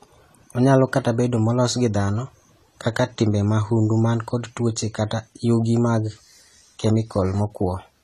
Onyalo kata bedo molos gi dhano, kaka timbe mahundu man kod tuoche kata yugi mag kemikol mokuo.